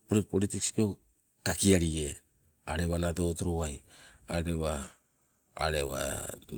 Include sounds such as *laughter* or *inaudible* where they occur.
politiks go kakialie alewa nado otolowaina. *hesitation*